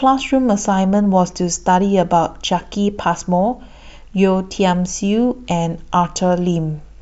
class assignment was to study about Jacki Passmore Yeo Tiam Siew and Arthur Lim